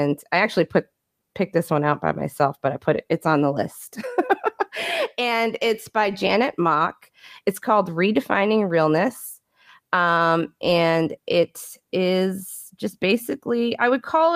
I actually put picked this one out by myself, but I put it, it's on the list. and it's by Janet Mock. It's called Redefining Realness. Um, and it is just basically, I would call